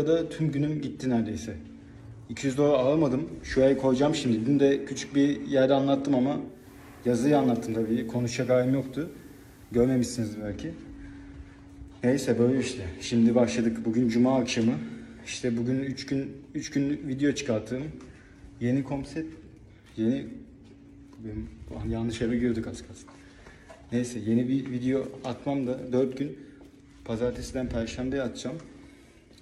dakikada tüm günüm gitti neredeyse. 200 dolar alamadım. Şuraya koyacağım şimdi. Dün de küçük bir yerde anlattım ama yazıyı anlattım tabii. Konuşacak halim yoktu. Görmemişsiniz belki. Neyse böyle işte. Şimdi başladık. Bugün cuma akşamı. İşte bugün 3 gün 3 günlük video çıkarttım. Yeni konsept yeni benim yanlış eve girdik az kalsın. Neyse yeni bir video atmam da 4 gün pazartesiden perşembeye atacağım.